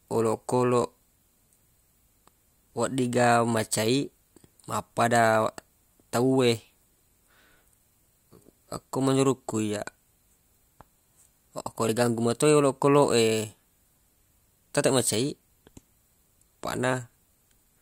olokoloq weddigga macai mappada tawwe akko menuruq ku iyyaq fa ko iganggu nato yero olokoloq e tette mecai paq na